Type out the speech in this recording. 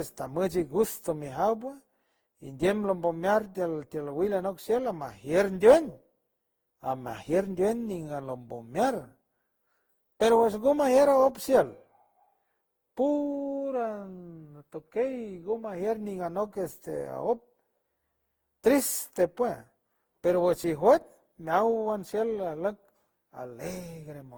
esta muchi y gusto mijaw pue indiem lombombiar tiel tiel wil anok shiel amajier ndien amajier ndien ninga alombo miar pero wesh ngumajier op shiel puur aj an tokey gumajier ñi anok a op triste puej pero nguchij juet meawan shiel ajlock alegre